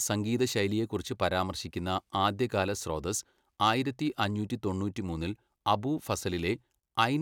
സംഗീത ശൈലിയെക്കുറിച്ച് പരാമർശിക്കുന്ന ആദ്യകാല സ്രോതസ്സ് ആയിരത്തി അഞ്ഞൂറ്റി തൊണ്ണൂറ്റിമൂന്നിൽ അബു ഫസലിലെ ഐൻ